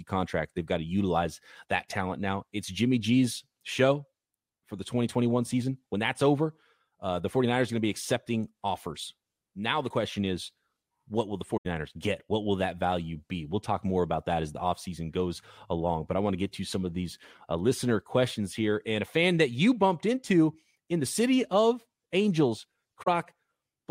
contract. They've got to utilize that talent now. It's Jimmy G's show for the 2021 season. When that's over, uh, the 49ers are going to be accepting offers. Now the question is, what will the 49ers get? What will that value be? We'll talk more about that as the offseason goes along. But I want to get to some of these uh, listener questions here. And a fan that you bumped into in the city of Angels, Croc.